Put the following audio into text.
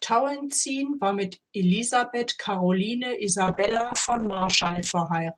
Tauentzien war mit Elisabeth Karoline Isabella von Marschall verheiratet.